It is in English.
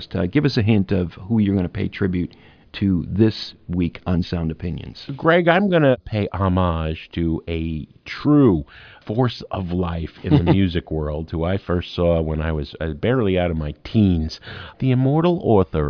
Uh, give us a hint of who you're going to pay tribute to this week on Sound Opinions. Greg, I'm going to pay homage to a true force of life in the music world who I first saw when I was uh, barely out of my teens, the immortal author